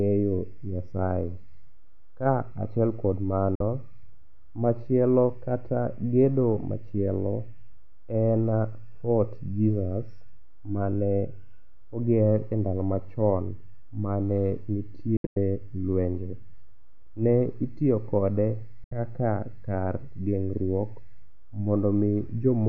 ng'eyo Nyasaye. Kaachiel kod mano, machielo kata gedo m,achielo en Fort Jesus mane oger endalo machon mane nitere lwenje, ne itiyo kode kaka kar geng'ruok mondo mi jomonj